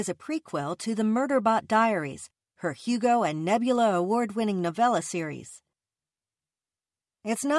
is a prequel to The Murderbot Diaries, her Hugo and Nebula award-winning novella series. It's not